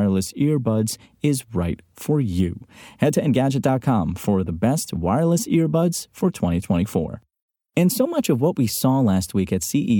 wireless earbuds is right for you. Head to Engadget.com for the best wireless earbuds for 2024. And so much of what we saw last week at CES